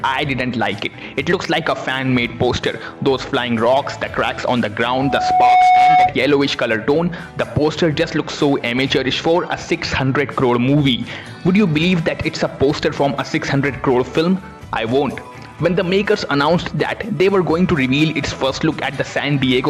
I didn't like it. It looks like a fan made poster. Those flying rocks, the cracks on the ground, the sparks, and that yellowish color tone, the poster just looks so amateurish for a 600 crore movie. Would you believe that it's a poster from a 600 crore film? I won't. When the makers announced that they were going to reveal its first look at the San Diego